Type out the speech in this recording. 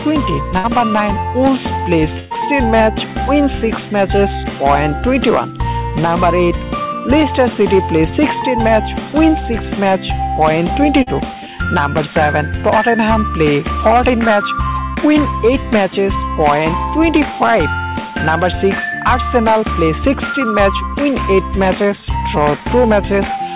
20. Number 9. Wolves play 16 match, win 6 matches, point 21. Number 8. Leicester City play 16 match, win 6 match, point 22. Number 7. Tottenham play 14 match, win 8 matches, point 25. Number 6. Arsenal play 16 match, win 8 matches, draw 2 matches,